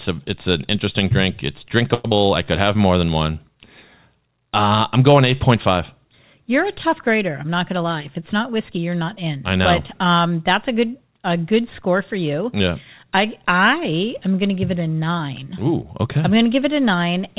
a it's an interesting drink. It's drinkable. I could have more than one. Uh, I'm going eight point five. You're a tough grader. I'm not going to lie. If it's not whiskey, you're not in. I know. But um, that's a good a good score for you. Yeah. I I am going to give it a nine. Ooh. Okay. I'm going to give it a nine,